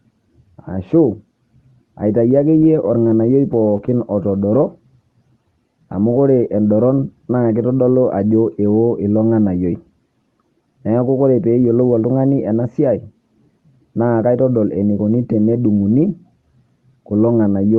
Ashu, aitayu akeyie orng'anayioi pookin otodoro, amu ore edoron naa kitodolu ajo eo ilo ng'anayioi. Neeku ore peyiolou ilo tung'ani enasiai, naa kaitadol enikoni tenedung'uni, kulo ng'anayio